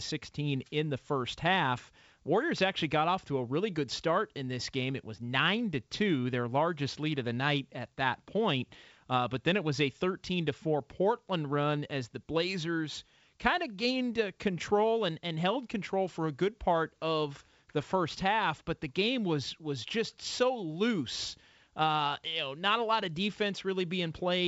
16 in the first half. Warriors actually got off to a really good start in this game. It was 9 to 2, their largest lead of the night at that point. Uh, but then it was a 13 to 4 Portland run as the Blazers kind of gained uh, control and, and held control for a good part of the first half, but the game was was just so loose uh, you know, not a lot of defense really being played